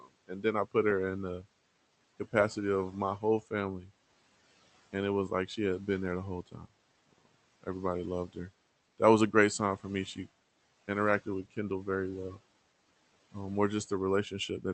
and then I put her in the capacity of my whole family, and it was like she had been there the whole time. Um, everybody loved her. That was a great sign for me. She interacted with Kendall very well. Um, or just the relationship that